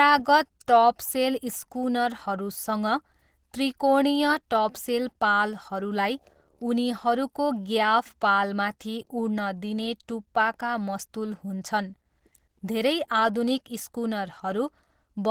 topsail स्कुनरहरूसँग त्रिकोणीय topsail पालहरूलाई उनीहरूको ग्याफ पालमाथि उड्न दिने टुप्पाका मस्तुल हुन्छन्, धेरै आधुनिक स्कुनरहरू